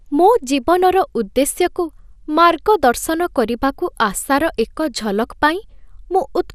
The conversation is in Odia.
ମୋ ଜୀବନର ଉଦ୍ଦେଶ୍ୟକୁ ମାର୍ଗଦର୍ଶନ କରିବାକୁ ଆଶାର ଏକ ଝଲକ୍ ପାଇଁ ମୁଁ